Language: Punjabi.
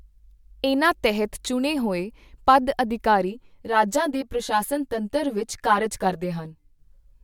ਇਨ੍ਹਾਂ ਤਹਿਤ ਚੁਣੇ ਹੋਏ ਪਦ ਅਧਿਕਾਰੀ ਰਾਜਾਂ ਦੇ ਪ੍ਰਸ਼ਾਸਨ ਤੰਤਰ ਵਿੱਚ ਕਾਰਜ ਕਰਦੇ ਹਨ।